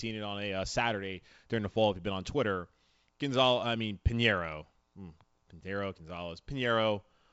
seen it on a uh, Saturday during the fall if you've been on Twitter. Gonzalez, I mean Pineiro, mm, Pineiro, Gonzalez, Pineiro.